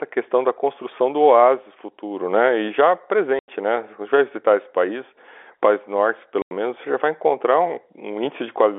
questão da construção do oásis futuro, né, e já presente, né, você vai visitar esse país, países nórdicos pelo menos, você já vai encontrar um, um, índice de qualidade